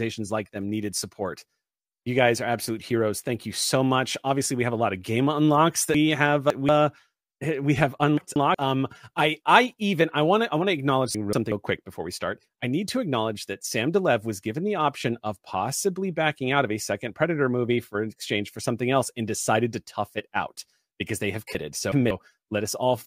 like them needed support you guys are absolute heroes thank you so much obviously we have a lot of game unlocks that we have uh eh, we have unlocked um i i even i want to i want to acknowledge something real quick before we start i need to acknowledge that Sam de Leve was given the option of possibly backing out of a second predator movie for in exchange for something else and decided to tough it out because they have committed. So let us all